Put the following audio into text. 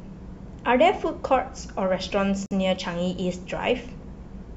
are there food courts or restaurants near Changi East Drive